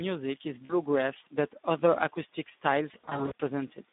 music is bluegrass, but other acoustic styles are represented.